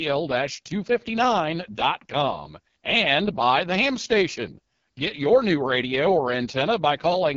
pl 259.com. And by the ham station. Get your new radio or antenna by calling